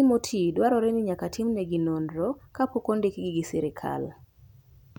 motii dwarore ni nyaka time gi nonro kapok ondikgi gi sirkal.